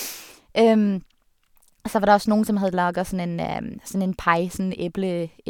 Og så var der også noen som hadde laget sånn en sånn en pai, sånn eple